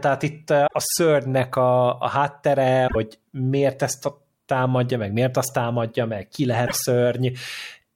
tehát itt szörnynek a, a háttere, hogy miért ezt támadja, meg miért azt támadja, meg ki lehet szörny,